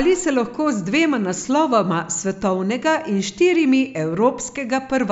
se lahko z dvema naslovoma svetovnega in štirimi evropskega